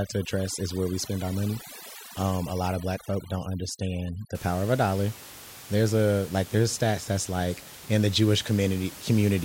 to address is where we spend our money um, a lot of black folk don't understand the power of a dollar. There's a like there's stats that's like in the Jewish community community